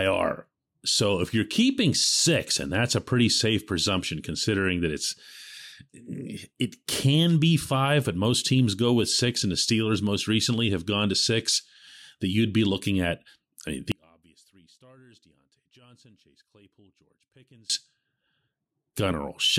IR. So if you're keeping six, and that's a pretty safe presumption considering that it's, it can be five, but most teams go with six, and the Steelers most recently have gone to six. That you'd be looking at I mean, the Pickens, Gunnar